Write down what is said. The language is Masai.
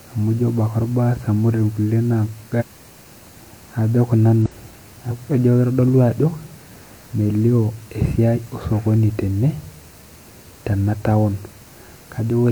amu ijio obo ake orbas amu ijio ore irkulie naa ingarrin ajo kuna ajo kitodolu ajo melio esiai osokoni tene tena town kajo ore